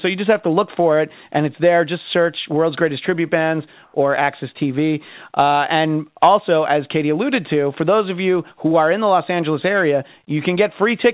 So you just have to look for it, and it's there. Just search World's Greatest Tribute Bands or AXS TV. Uh, and also, as Katie alluded to, for those of you who are in the Los Angeles area, you can get free tickets